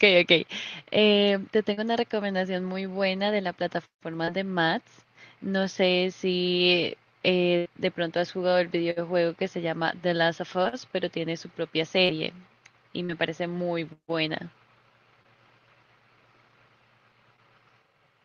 ok. Eh, te tengo una recomendación muy buena de la plataforma de Mats. No sé si eh, de pronto has jugado el videojuego que se llama The Last of Us, pero tiene su propia serie y me parece muy buena.